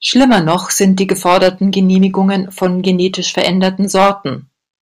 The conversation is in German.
Schlimmer noch sind die geforderten Genehmigungen von genetisch veränderten Sorten.